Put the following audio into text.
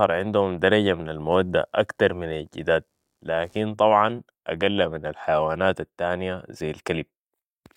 عندهم درجة من المودة اكتر من الجداد ، لكن طبعاً أقل من الحيوانات التانية زي الكلب